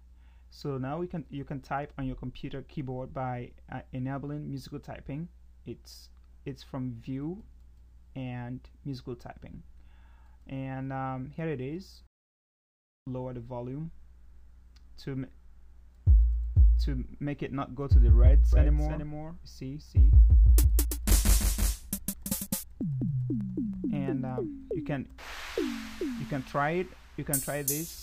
So now we can you can type on your computer keyboard by uh, enabling musical typing. It's it's from view and musical typing. And um, here it is. Lower the volume to to make it not go to the reds anymore. You see. And um, you can you can try it. You can try this